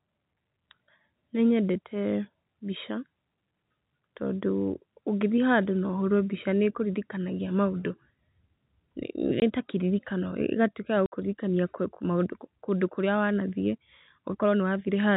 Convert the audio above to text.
Nĩ nyendete mbica tondũ ũngĩthiĩ handũ na ũhũrwo mbica nĩ ĩkũririkanagia maũndũ, nĩ ta kĩririkano, ĩgatuĩka ya gũkũririkania kũndũ kũrĩa wanathiĩ, ũkorwo nĩ wathiĩte